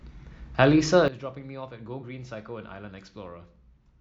Allyssa is dropping me off at Gogreen Cycle and Island Explorer